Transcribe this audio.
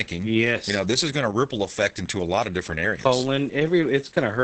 Yes, you know, this is going to ripple effect into a lot of different areas. Poland, every it's going to hurt